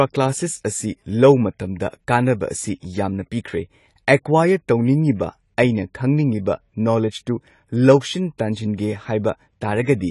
classes ꯑꯁꯤ ꯂꯧ ꯃꯇꯝꯗ ꯀꯥꯟꯅꯕ ꯑꯁꯤ ꯌꯥꯝꯅ ꯄꯤꯈ꯭ꯔꯦ ꯑꯦꯀ꯭ꯋꯥꯏꯔ ꯇꯧꯅꯤꯡꯉꯤꯕ ꯑꯩꯅ ꯈꯪꯅꯤꯡꯉꯤꯕ ꯅꯣꯂꯦꯗꯖꯇꯨ ꯂꯧꯁꯤꯟ ꯇꯥꯟꯖꯤꯟꯒꯦ ꯍꯥꯏꯕ ꯇꯥꯔꯒꯗꯤ